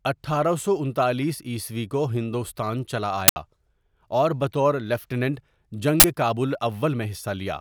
اٹھارہ سو انتالیس عیسوی کو ہندوستان چلا آیا اور بطور لیفٹینٹ جنگ کابل اول میں حصہ لیا.